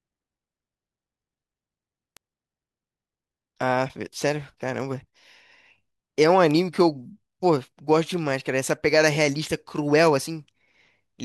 ah, velho, sério, caramba. É um anime que eu, pô, gosto demais, cara. Essa pegada realista, cruel, assim.